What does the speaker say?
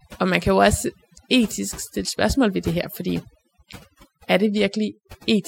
Og man kan jo også etisk stille spørgsmål ved det her, fordi er det virkelig